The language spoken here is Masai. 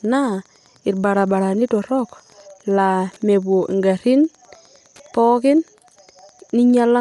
naa irbarabarani torok laa mepuo ngarin pookin ,ninyiala